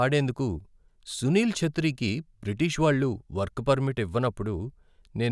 ఆడేందుకు సునీల్ ఛెత్రీకి బ్రిటిష్ వాళ్ళు work permit ఇవ్వనప్పుడు నేను